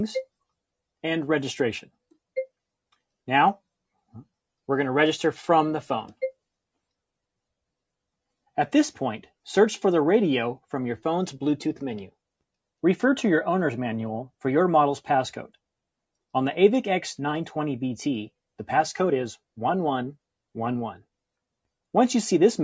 and registration. Now, we're going to register from the phone. At this point, search for the radio from your phone's Bluetooth menu. Refer to your owner's manual for your model's passcode. On the AVIC X920BT, the passcode is 1111. Once you see this